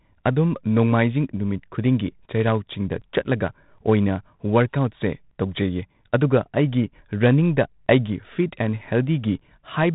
ꯑꯗꯨꯝ ꯅꯣꯡꯃꯥꯏꯖꯤꯡ ꯅꯨꯃꯤꯠ ꯈꯨꯗꯤꯡꯒꯤ ꯆꯩꯔꯥꯎ ꯆꯤꯡꯗ ꯆꯠꯂꯒ ꯑꯣꯏꯅ ꯋꯔꯛꯑꯥꯎꯠꯁꯦ ꯇꯧꯖꯩꯌꯦ ꯑꯗꯨꯒ ꯑꯩꯒꯤ ꯔꯅꯤꯡꯗ ꯑꯩꯒꯤ ꯐꯤꯠ ꯑꯦꯟ ꯍꯦꯜꯗꯤꯒꯤ